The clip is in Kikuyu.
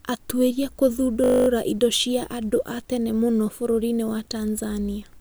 Atuĩria kũthundũra indo cia andũ a tene mũno bũrũri-inĩ wa Tanzania